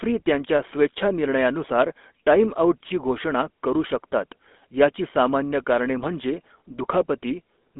त्यांच्या स्वेच्छानिर्णयानुसार टाईमआऊटची घोषणा करू शकतात, याची सामान्य कारणे म्हणजे दुखापती,